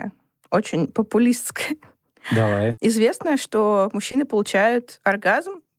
очень популистская. Давай. Известно, что мужчины получают оргазм,